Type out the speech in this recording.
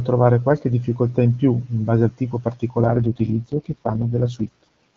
trovare qualche difficoltà in più in base al tipo particolare di utilizzo che fanno della suite.